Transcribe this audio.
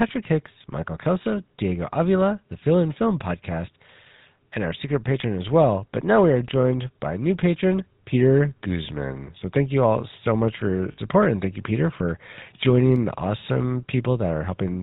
Patrick Hicks, Michael Kelso, Diego Avila, the Fill In Film Podcast, and our secret patron as well. But now we are joined by a new patron, Peter Guzman. So thank you all so much for your support, and thank you, Peter, for joining the awesome people that are helping